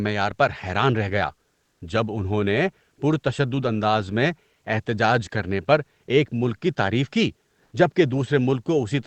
معیار پر حیران رہ گیا جب انہوں نے پرتشدد انداز میں احتجاج کرنے پر ایک ملک کی تعریف کی جبکہ دوسرے ملک کو اسی